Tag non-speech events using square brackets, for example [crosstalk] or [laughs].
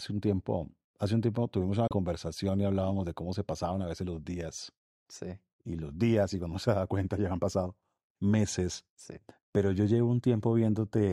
hace un tiempo, hace un tiempo tuvimos una conversación y hablábamos de cómo se pasaban a veces los días. Sí. Y los días, y cuando [laughs] se da cuenta, ya han pasado meses. Sí. Pero yo llevo un tiempo viéndote